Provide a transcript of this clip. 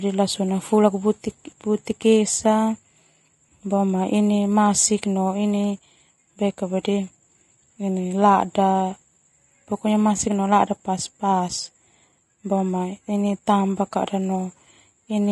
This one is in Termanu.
masik no lada pas pas tambah no